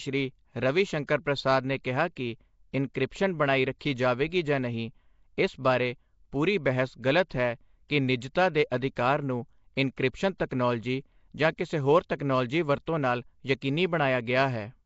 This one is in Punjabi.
ਸ਼੍ਰੀ ਰਵੀ ਸ਼ੰਕਰ ਪ੍ਰਸਾਦ ਨੇ ਕਿਹਾ ਕਿ, ਇਨਕ੍ਰਿਸਪ਼ਨ ਬਣਾਈ ਰੱਖੀ ਜਾਵਗੀ ਜਾਂ ਨਹੀਂ, ਇਸ ਬਾਰੇ ਪੂਰੀ ਬਹਿਸ ਗਲਤ ਹੈ ਕਿ ਨਿੱਜਤਾ ਦੇ ਅਧਿਕਾਰ ਨੂੰ ਇਨਕ੍ਰਿਪਸ਼ਨ ਤਕਨਾਲੋਜੀ ਜਾਂ ਕਿਸੇ ਹੋਰ ਤਕਨਾਲੋਜੀ ਵਰਤੋਂ ਨਾਲ ਯਕੀਨੀ ਬਣਾਇਆ ਗਿਆ ਹੈ।